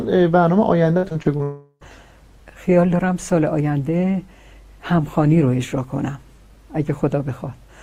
الان برنامه آیندهتون چگونه خیال دارم سال آینده همخانی رو اجرا کنم اگه خدا بخواد